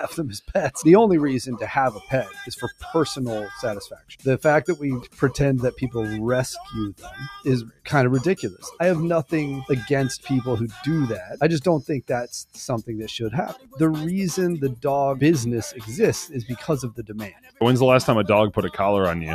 them as pets. The only reason to have a pet is for personal satisfaction. The fact that we pretend that people rescue them is kind of ridiculous. I have nothing against people who do that. I just don't think that's something that should happen. The reason the dog business exists is because of the demand. When's the last time a dog put a collar on you